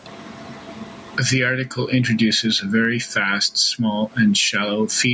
The article introduces a very fast, small, and shallow